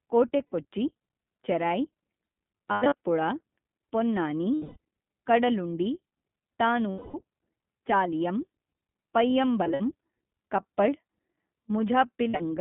Kote Kochi, Cherai, Alappuzha, Ponnani, Kadalundi, Tanur, Chaliyam, Payyambalam, Kappad, Muzhappilangad